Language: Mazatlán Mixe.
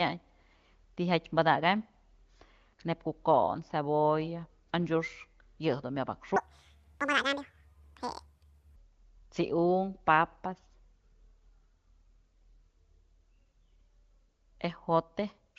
kayayn tyjatyë padakaym neyb ku'u kon, cebolla. anchyuxkë yedun mya bakxupyë pë padakambyë je'e t'siun, papa, ejote,